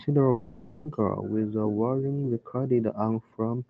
considerably longer, with the version recorded on